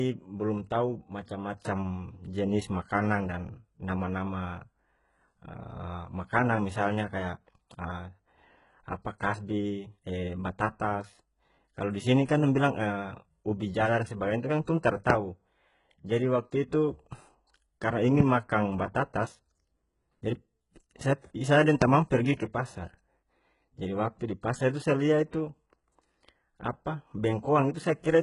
bolom tau macam macam jenis makanang dan nama nama makanang misalnya kaya apa kasbi batatas kalu di sini kan dong bilang ubi jalar sebagian itu kan tong tara tau jadi waktu itu karena ingin makang batatas jadi saya-saya deng tamang pergi ke pasar jadi wakti di pasar itu saya lia itu apa bengkoang itu saya kira